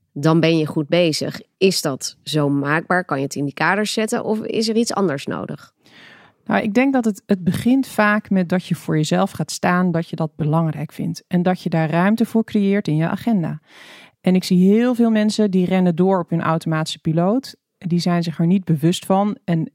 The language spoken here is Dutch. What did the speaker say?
dan ben je goed bezig. Is dat zo maakbaar? Kan je het in die kaders zetten of is er iets anders nodig? Nou, ik denk dat het, het begint vaak met dat je voor jezelf gaat staan, dat je dat belangrijk vindt en dat je daar ruimte voor creëert in je agenda. En ik zie heel veel mensen die rennen door op hun automatische piloot die zijn zich er niet bewust van. En,